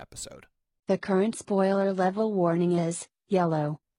episode. The current spoiler level warning is yellow.